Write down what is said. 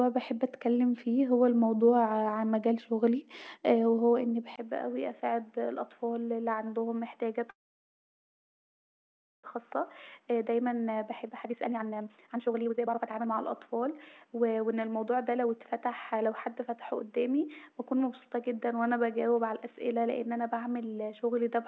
بحب اتكلم فيه هو الموضوع عن مجال شغلي وهو اني بحب اوي اساعد الاطفال الي عندهم احتياجات خاصه دايما بحب حد يسألني عن شغلي وازاي بعرف اتعامل مع الاطفال واااا وان الموضوع ده لو اتفتح لو حد فتحته قدامي بكون مبسوطه جدا وأنا بجاوب علي الاسالة لأن انا بعمل شغلي ده بحب